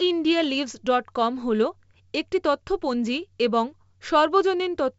HowIndiaLives dot com হল একটি তথ্যপঞ্জী ও সর্বজনীন তথ্য